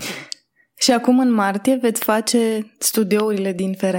Facem. Și acum în martie veți face studiourile din